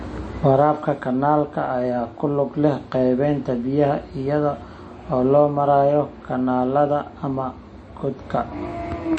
Waraabka kanaalka ayaa ku lug leh qaybinta biyaha iyada oo loo marayo kanaalada ama godadka.